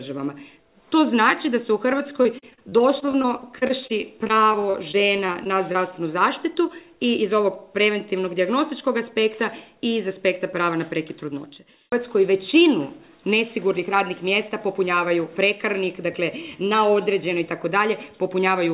državama. To znači da se u Hrvatskoj doslovno krši pravo žena na zdravstvenu zaštitu i iz ovog preventivnog dijagnostičkog aspekta i iz aspekta prava na preke trudnoće. U Hrvatskoj većinu nesigurnih radnih mjesta popunjavaju prekarnik, dakle na određeno i tako dalje, popunjavaju